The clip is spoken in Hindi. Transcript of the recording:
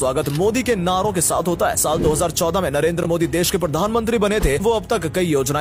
स्वागत मोदी के नारों के साथ होता है साल चौदह में नरेंद्र मोदी देश के प्रधानमंत्री बने थे वो अब तक कई योजनाएं